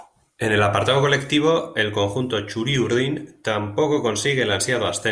En el apartado colectivo el conjunto "txuri-urdin" tampoco consigue el ansiado